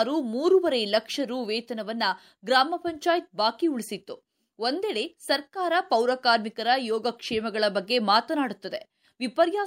ಮೂರುವರೆ ಲಕ್ಷ ರು ವೇತನವನ್ನ ಗ್ರಾಮ ಪಂಚಾಯತ್ ಬಾಕಿ ಉಳಿಸಿತ್ತು ಒಂದೆಡೆ ಸರ್ಕಾರ ಪೌರ ಕಾರ್ಮಿಕರ ಯೋಗಕ್ಷೇಮಗಳ ಬಗ್ಗೆ ಮಾತನಾಡುತ್ತದೆ ವಿಪರ್ಯಾಸವೆಂದರೆ